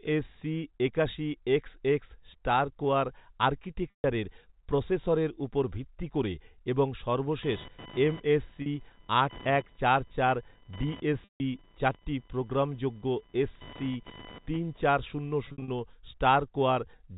MSc একাশি XX StarCore আর্কিটেকচারের প্রসেসরের উপর ভিত্তি করে এবং সর্বশেষ এম এস সি আট এক চার চার ডিএসপি চারটি প্রোগ্রামযোগ্য এসসি তিন চার শূন্য শূন্য স্টারকোয়ার